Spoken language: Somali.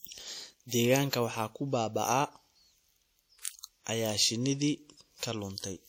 Deegaanka waxaa ku baaba�aya shinnidii ka luntay.